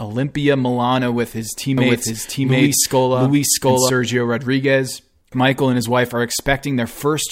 Olimpia Milano with his teammates Luis Scola and Sergio Rodriguez. Michael and his wife are expecting their first